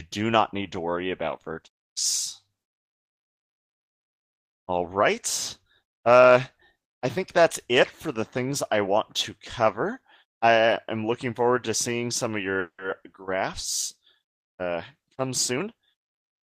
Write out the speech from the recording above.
do not need to worry about vertex. All right. Uh, I think that's it for the things I want to cover. I am looking forward to seeing some of your graphs uh, come soon.